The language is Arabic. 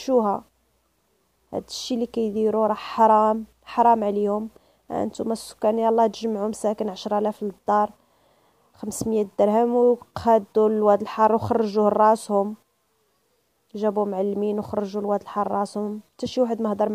الشوهه هاد الشيء اللي كيديروا راه حرام حرام عليهم انتم السكان يلا تجمعوا مساكن 10000 للدار 500 درهم وقادوا الواد الحار وخرجوه راسهم جابوا معلمين وخرجوا الواد الحار راسهم حتى شي واحد ما هضر